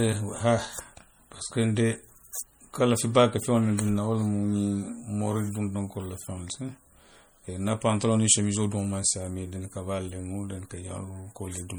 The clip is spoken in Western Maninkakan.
haa. parisiko nte nka lafi baake feŋolu minnu dunna wo lemu ňiŋ moori buŋ to nkoolu la feŋolu ti. nna pantaloŋ niŋ somiisoo duŋo maŋ siiyaa, mee dondika baalu lemu, dondika jaŋolu nka wolu le duŋ